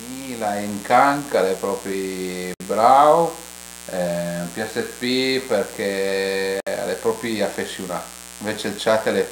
Mi l'ai ën can ch'al e propi brau, a m'pias d'pi perché al e propi afesiunà, ënvece ël ciat al e